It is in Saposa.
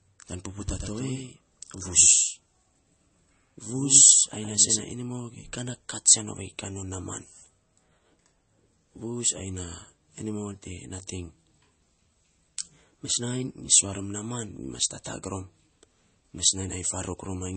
tan puputaa tovei a vus. Vus ain na sen na enimol ge sen na ka na katsian ovei kaa non naaman vus ai na enimol te nating, mes nainy nyi sua rom naam inyi mas tatang rom, mes nainy ai faruk rom manyo